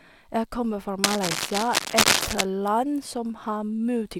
Jeg kommer fra Malaysia, et land som har